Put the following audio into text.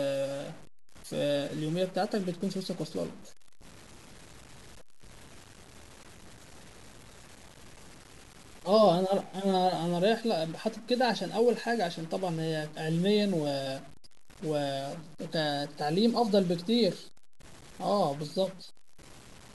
آه، في اليوميه بتاعتك بتكون فلوسك واصله لك اه انا انا انا رايح لا حاطط كده عشان اول حاجه عشان طبعا هي علميا و... وكتعليم افضل بكتير اه بالظبط